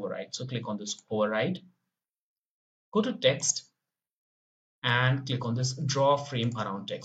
override so click on this override go to text and click on this draw frame around text